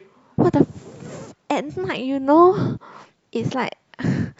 what the f~ at night you know is like